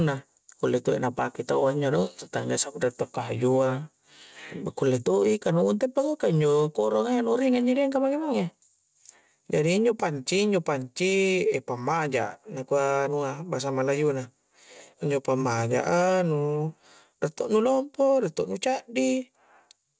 anunna kulle to i na pake taua injo do tetnaggayya kahajuangkule to i ka ntepakua ka injo koranga iya nu ringang ji di engka mange-mange jari injo panci-injo panci pammaja nakua anua bahsa melayuna ijo pammaja a nu riek to nu lompo riek to nu caddi